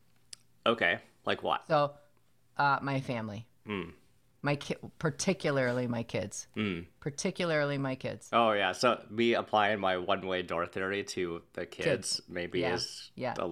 Okay, like what? So, uh, my family. Hmm. My ki- particularly my kids. Mm. Particularly my kids. Oh yeah, so me applying my one-way door theory to the kids, kids. maybe yeah. is yeah. a